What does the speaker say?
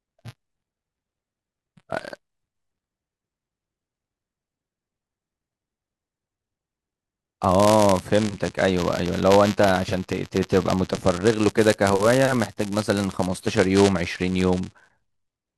اه فهمتك ايوه ايوه لو انت عشان ت- ت- تبقى متفرغ له كده كهواية محتاج مثلا 15 يوم 20 يوم